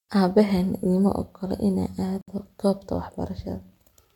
Abahena iimaogola ina aado gobta waxbarashada.